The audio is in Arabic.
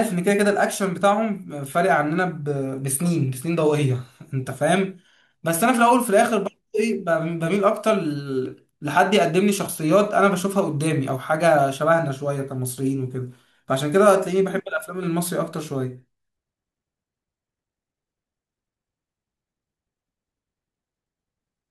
ان كده كده الاكشن بتاعهم فارق عننا ب- بسنين بسنين ضوئيه انت فاهم بس انا في الاول وفي الاخر برضه ايه ب- بميل اكتر ل- لحد يقدم لي شخصيات انا بشوفها قدامي او حاجه شبهنا شويه كمصريين وكده فعشان كده هتلاقيني بحب الافلام المصري اكتر شويه